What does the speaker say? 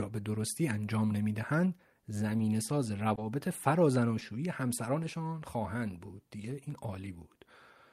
را به درستی انجام نمیدهند زمین ساز روابط فرازناشویی همسرانشان خواهند بود دیگه این عالی بود